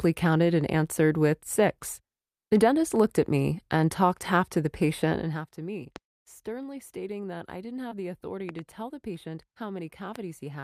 counted and answered with six. The dentist looked at me and talked half to the patient and half to me, sternly stating that I didn't have the authority to tell the patient how many cavities he